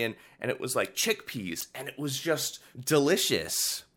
and it was like chickpeas and it was just delicious.